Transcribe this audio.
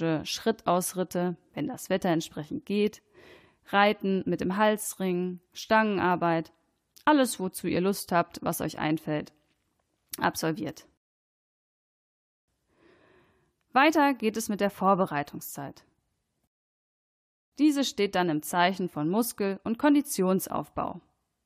Schrittausritte, wenn das Wetter entsprechend geht, Reiten mit dem Halsring, Stangenarbeit, alles, wozu ihr Lust habt, was euch einfällt, absolviert. Weiter geht es mit der Vorbereitungszeit. Diese steht dann im Zeichen von Muskel- und Konditionsaufbau.